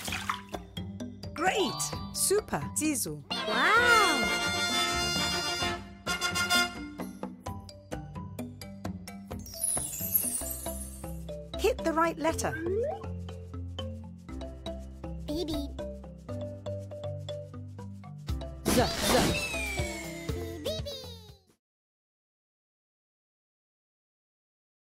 Great! Super Zizu. Wow! Hit the right letter. Baby. Z, Z. Baby. Z, Z. Baby.